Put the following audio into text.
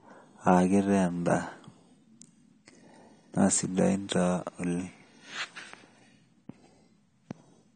aa kitaa endaa, naa sidain taa oleng'.